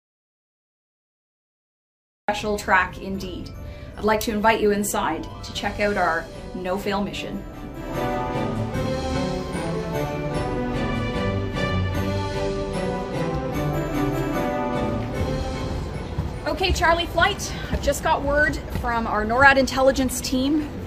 December special track indeed. I'd like to invite you inside to check out our no-fail mission. Okay, Charlie Flight, I've just got word from our NORAD intelligence team